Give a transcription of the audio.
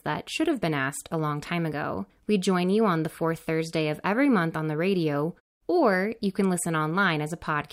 that should have been asked a long time ago. We join you on the fourth Thursday of every month on the radio, or you can listen online as a